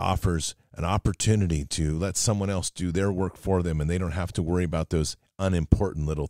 offers an opportunity to let someone else do their work for them and they don't have to worry about those unimportant little